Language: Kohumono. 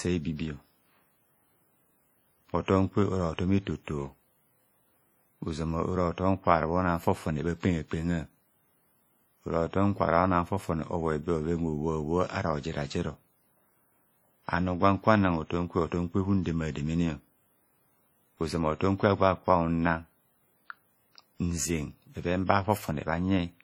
sa ebibi, hotom kwe ora hotom efo to ozama ora hotom kwara hona fofone bhakpen gha kpegha ova hotom kwara hona fofone ovoi be bhoven obhoa bhoa ara hojera jero anum gwan kubho nnang hotom kwe aharahundemademene ozama hotom kwe agba kubho hunna nzen bhoven fa fofone bhaje